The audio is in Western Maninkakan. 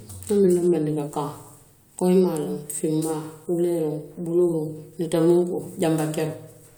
Koyimaa, buluuriŋo, netemunkoo, kuccaajiimaa janbakeroo, finmaa ee basaŋo wo bee bi jee le.